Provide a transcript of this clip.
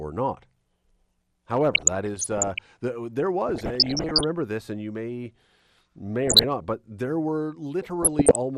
or not. However, that is uh, the, there was. Uh, you may remember this, and you may may or may not, but there were literally almost